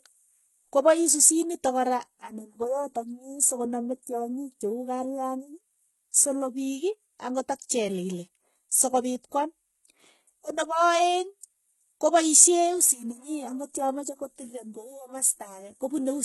kopaiis usiit nitok kora anan koyatak nyi so koname tyong'ik che uu kalyang'ik. solopiik, ang'ot ak cheliili, sokopiit kwaam. ko nepo aeng' kopaishee usiit ni nyi angot ya mache kutiririren ko uu komasta ake kopune